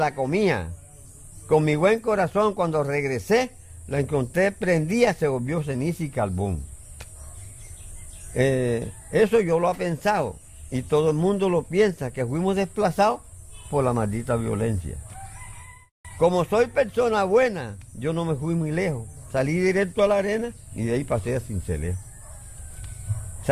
la comida. Con mi buen corazón cuando regresé la encontré prendida, se volvió ceniza y carbón. Eh, eso yo lo he pensado y todo el mundo lo piensa, que fuimos desplazados por la maldita violencia. Como soy persona buena, yo no me fui muy lejos. Salí directo a la arena y de ahí pasé a Cincelejo.